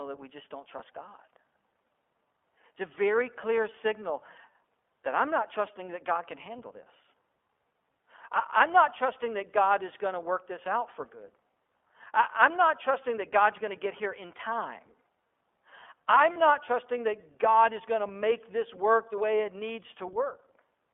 that we just don't trust God. It's a very clear signal that I'm not trusting that God can handle this. I, am not trusting that God is going to work this out for good. I, I'm not trusting that God's going to get here in time. I'm not trusting that God is going to make this work the way it needs to work.